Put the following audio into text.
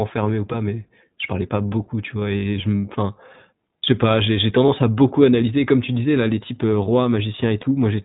renfermé ou pas, mais je parlais pas beaucoup, tu vois, et je me. Enfin. Je sais pas, j'ai tendance à beaucoup analyser. Comme tu disais, là, les types euh, rois, magiciens et tout. Moi, j'étais